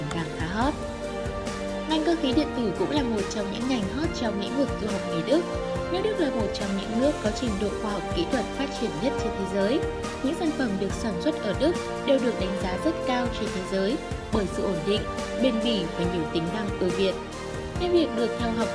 càng khá hot. Ngành cơ khí điện tử cũng là một trong những ngành hot trong lĩnh vực du học người Đức. Nước Đức là một trong những nước có trình độ khoa học kỹ thuật phát triển nhất trên thế giới. Những sản phẩm được sản xuất ở Đức đều được đánh giá rất cao trên thế giới bởi sự ổn định, bền bỉ và nhiều tính năng ưu việt. Nên việc được theo học